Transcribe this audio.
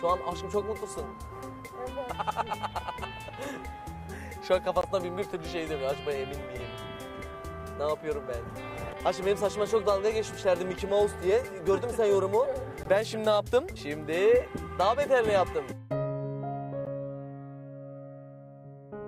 Şu an aşkım çok mutlusun. Evet. Şu an kafasına bin bir türlü şey demiyor. Acaba emin miyim? Ne yapıyorum ben? Aşkım benim saçıma çok dalga geçmişlerdi Mickey Mouse diye. Gördün mü sen yorumu? Ben şimdi ne yaptım? Şimdi daha beterini yaptım.